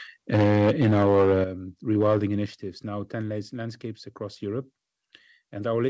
uh, in our um, rewilding initiatives. Now, ten landscapes across Europe, and our